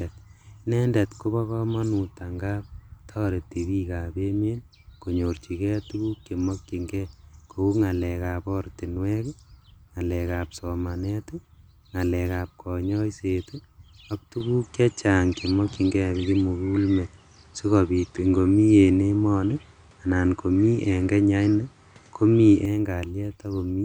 inendet kobo komonut angap toreti bikab emet konyorjigee tuguk chemokyingee kou ngalekab ortinwek ii, ngalekab somanet ii, ngalekab konyoiset ii ak tuguk chechang chemokyingee kimigulmet sokobit ingomi en emoni anan komi en kenya inii komi en kaliet ak komi